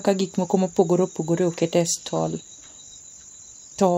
ka gik moko mopogore opogore oket e stall. To